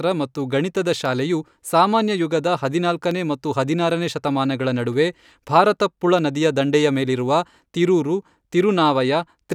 ಮತ್ತು ಗಣಿತದ ಶಾಲೆಯು ಸಾಮಾನ್ಯ ಯುಗದ ಹದಿನಾಲ್ಕನೇ ಮತ್ತು ಹದಿನಾರನೇ ಶತಮಾನಗಳ ನಡುವೆ ಭಾರತಪ್ಪುಳ ನದಿಯ ದಂಡೆಯ ಮೇಲಿರುವ ತಿರೂರು, ತಿರುನಾವಯ,